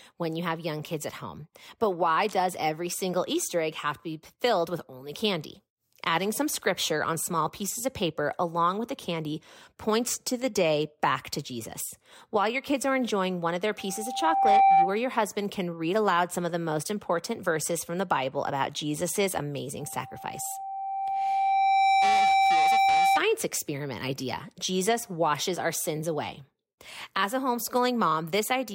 when you have young kids at home. But why does every single Easter egg have to be filled with only candy? Adding some scripture on small pieces of paper along with the candy points to the day back to Jesus. While your kids are enjoying one of their pieces of chocolate, you or your husband can read aloud some of the most important verses from the Bible about Jesus' amazing sacrifice. And here's a fun science experiment idea Jesus washes our sins away. As a homeschooling mom, this idea